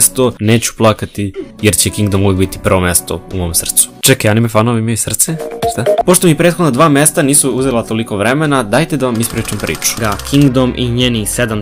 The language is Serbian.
mesto, neću plakati, jer će Kingdom uvijek biti prvo mesto u mom srcu. Čekaj, anime fanovi imaju srce? Šta? Pošto mi prethodna dva mesta nisu uzela toliko vremena, dajte da vam ispričam priču. Da, Kingdom i njeni